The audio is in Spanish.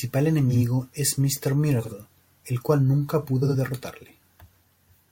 principal enemigo es Mister Miracle, el cual nunca pudo derrotarle.